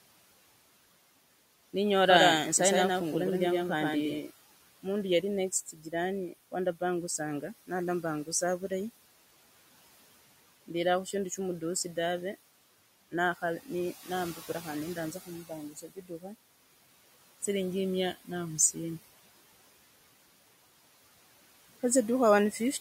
ninyora nyasaye afungeri miriango ninyora mundu wari next jirani wandabanyu sanga mbungusaa rurai, ndiva khushinda shumudozi tawe, nambuguva nindaama khumu bangusira zidureee, siringi mia na hamusini, khu ziadukha one fifty,